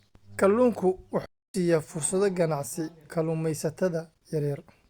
Kalluunku wuxuu siiyaa fursado ganacsi kalluumaysatada yaryar.